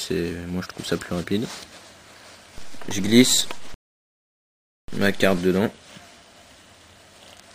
C'est, moi, je trouve ça plus rapide. Je glisse ma carte dedans.